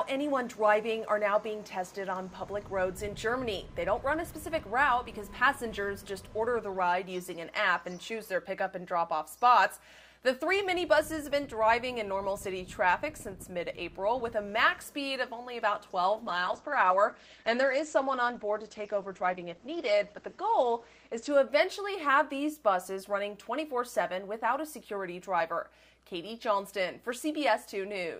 anyone driving are now being tested on public roads in Germany. They don't run a specific route because passengers just order the ride using an app and choose their pickup and drop off spots. The three minibuses have been driving in normal city traffic since mid April with a max speed of only about 12 miles per hour. And there is someone on board to take over driving if needed, but the goal is to eventually have these buses running 24 7 without a security driver. Katie Johnston for CBS 2